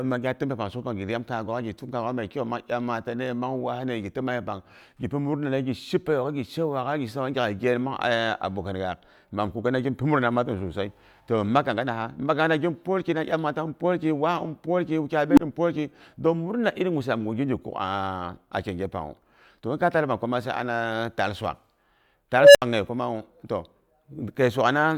be, gya timbe gi tak kaamokgha mai kyau, mang iyamata ne! Mang waa ne? Gi t1ma yepang, gipi murna na, gishi peiyagha, gi sha waak'ghagi sok gyak gyena mang e abokane gak man mi kak gina gin pi murna na sosai toh min mak ganganaha, mi mak gan- gana gin pwolklina, imata an pwolki, waa in pwolki wukgai an pwolki 3ong iri. nyusamgu gin gi kuk'a kyenghe pangnwu. Toh kinkai tadipang kuma sai ana, taal swag. Taal swag nghaye kumawu toh keiswagna